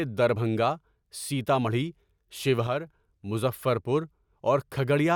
Darbhanga, Sitamarhi, Sheohar, Muzaffarpur اور کھگڑیا